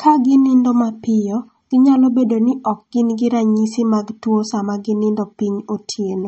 Ka gi nindo mapiyo, ginyalo bedo ni ok gin gi ranyisi mag tuo sama gi nindo piny otieno.